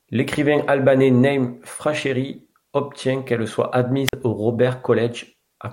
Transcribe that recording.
L'écrivain albanais Naim Frashëri obtient qu'elle soit admise au Robert College à